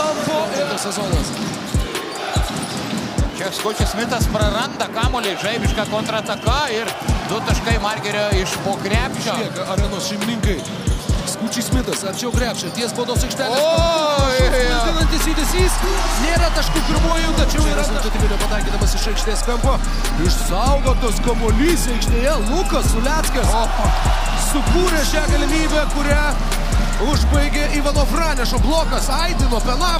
tampo. Ir sezonas. Skučius Mitas praranda kamuolį, žaibiška kontrataka ir du taškai Margerio iš po krepšio. Išlieka arenos šeimininkai. Skučius Mitas arčiau krepšio, ties baudos aikštelės. Klaidinantis judesys, nėra taškų pirmojų, tačiau yra rezultatyvinio patankydamas iš aikštės kampo. Išsaugotas kamuolys aikštėje Lukas Suleckas sukūrė šią galimybę, kurią Užbaigė Ivano Franešo blokas, Aidino, Penavo,